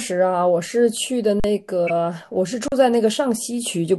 时啊，我是去的那个，我是住在那个上西区，就